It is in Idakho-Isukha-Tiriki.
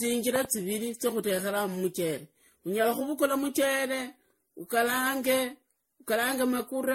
zinzira ziriri zya kutokeramu mucheree. Unyala kuvugula muchele ukalange akalenge magura,